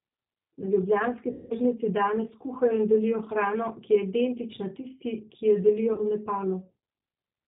Na ljubljanski tržnici danes kuhajo in delijo hrano, ki je identična tisti, ki jo delijo v Nepalu.